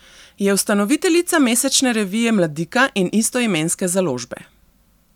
Je ustanoviteljica mesečne revije Mladika in istoimenske založbe.